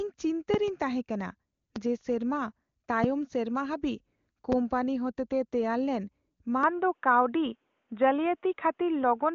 ᱤᱧ ᱪᱤᱱᱛᱟᱹ ᱨᱮᱧ ᱛᱟᱦᱮᱸ ᱠᱟᱱᱟ ᱡᱮ ᱥᱮᱨᱢᱟ ᱛᱟᱭᱚᱢ ᱥᱮᱨᱢᱟ ᱦᱟᱹᱵᱤᱡ ᱠᱳᱢᱯᱟᱱᱤ ᱦᱚᱛᱮᱛᱮ ᱛᱮᱭᱟᱨ ᱞᱮᱱ ᱢᱟᱹᱱ ᱫᱚ ᱠᱟᱹᱣᱰᱤ ᱡᱟᱞᱤᱭᱟᱹᱛᱤ ᱠᱷᱟᱹᱛᱤᱨ ᱞᱚᱜᱚᱱ